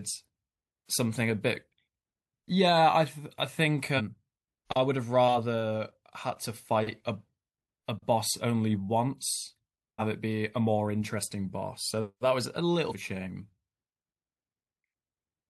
something a bit. Yeah, I th I think um, I would have rather had to fight a a boss only once, have it be a more interesting boss. So that was a little a shame.